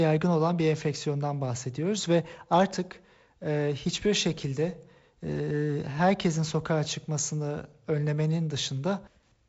yaygın olan bir enfeksiyondan bahsediyoruz ve artık e, hiçbir şekilde e, herkesin sokağa çıkmasını önlemenin dışında